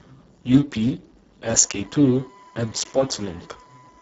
Yupi S K two and Sportslink